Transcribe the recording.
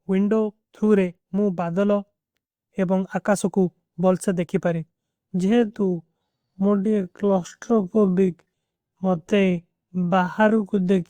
ଵିଂଡୋ ଥୂରେ ମୁଝେ ବାଦଲୋ। ଏବଂଗ ଆକାସୋ କୋ ବଲସେ ଦେଖୀ ପାରେ ଜେହେ ତୂ ମୁଝେ ଏକ କ୍ଲସ୍ଟ୍ରୋ କୋ ଭୀ। ମତେ ବାହରୋ କୋ